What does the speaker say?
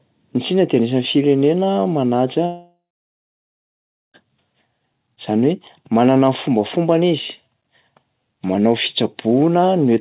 ny Chine de anisan'ny firenena manaja zany hoe manana ny fombafombany izy. Manao fitsaboana